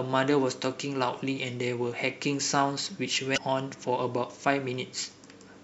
mother was talking loudly and there were hacking sounds which went on for about five minutes